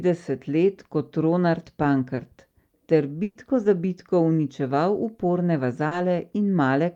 trideset let kot Ronard Pankrt ter bitko za bitko uničeval uporne vazale in male